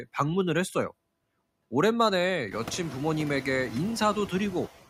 방문을 했어요. 오랜만에 여친 부모님에게 인사도 드리고